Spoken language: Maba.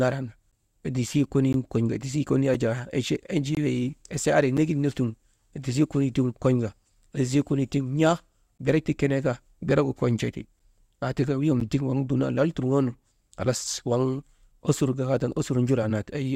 naran edisii konii yak jaa enjii weyii esee andri nagil nir tiŋgu edisii tiŋgu kon̰oka, edisii konii tiŋgu n̰a berek ti kenee kaa beregu kon̰tee ti, aatika yom tiŋ waŋ dumnan lal turŋoonu halas tiŋ our njullatik eyi